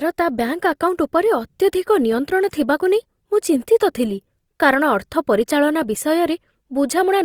ତା' bank account ଉପରେ ଅତ୍ୟଧିକ ନିୟନ୍ତ୍ରଣ ଥିବାକୁ ନେଇ ମୁଁ ଚିନ୍ତିତ ଥିଲି, କାରଣ ଅର୍ଥ ପରିଚାଳନା ବିଷୟରେ ବୁଝାମଣା